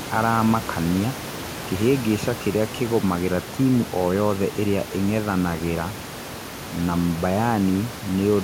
aramakania' Kĩhĩngĩca kĩrĩa kĩgũmagĩra timu o yothe ĩrĩa ing'ethanagĩra na Mbayani nĩ